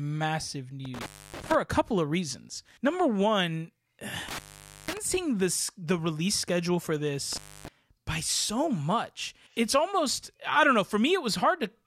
massive news a couple of reasons. Number one, advancing this the release schedule for this by so much. It's almost I don't know, for me it was hard to